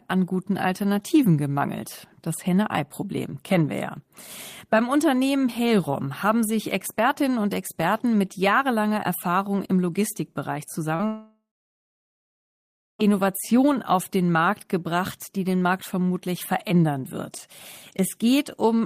an guten Alternativen gemangelt. Das Henne-Ei-Problem kennen wir ja. Beim Unternehmen Helrom haben sich Expertinnen und Experten mit jahrelanger Erfahrung im Logistikbereich zusammengefunden Innovation auf den Markt gebracht, die den Markt vermutlich verändern wird. Es geht um